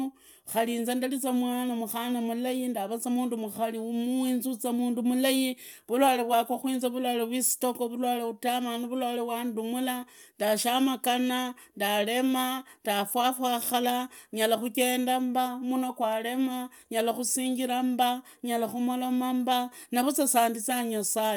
khari inze ndari za mwana mukhana mulai, ndava za mundu mukari munzu wa mundu mulai, vulwale vwagwa kuinzi vulwale kwa istroke, vulwale vutamanu, vulwale vwandumula, ndasamagana naremaa, ndafwafwalaa, nyala kujenda mba, munua kwalemaa, nyara kusingira mba, nyala kumoromaa mba, na vuzwa sadizua nyasaye